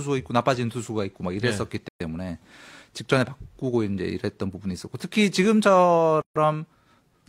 투수가 있고 나빠지는 투수가 있고 막 이랬었기 네. 때문에 직전에 바꾸고 이제 이랬던 부분이 있었고 특히 지금처럼